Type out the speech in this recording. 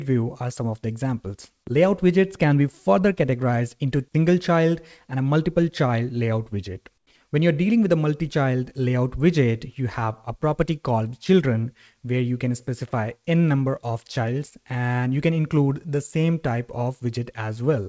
view are some of the examples. Layout widgets can be further categorized into single child and a multiple child layout widget. When you're dealing with a multi-child layout widget, you have a property called children where you can specify n number of childs and you can include the same type of widget as well.